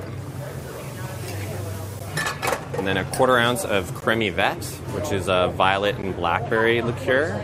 And then a quarter ounce of Crème Yvette, which is a violet and blackberry liqueur.